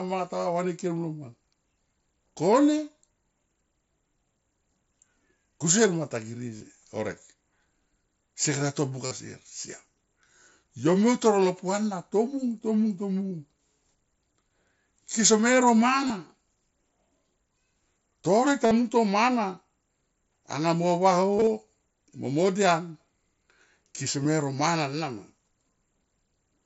manga ta va, va ne ker mlo manga kone kusier manga ta girie horek se kata to buka sier siam. Yo me utor alo pua na tomung, tomung, tomung ke seme ro manna torek ta munto mana anga mo va ho, mo mo diang kese me ro mana nama